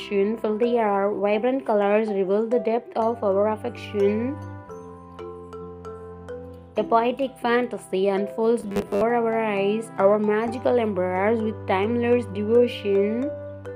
passion fill the air. Vibrant colors reveal the depth of our affection. A poetic fantasy unfolds before our eyes, our magical embrace with timeless devotion.